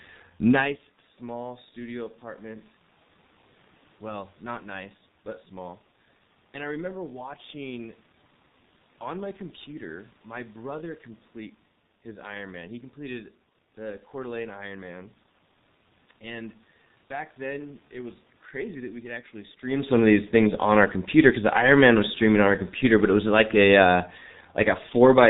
Nice small studio apartment. Well, not nice, but small. And I remember watching on my computer my brother complete his Ironman. He completed the uh, Coeur d'Alene Ironman. And back then it was crazy that we could actually stream some of these things on our computer because Iron Man was streaming on our computer, but it was like a uh, like a four by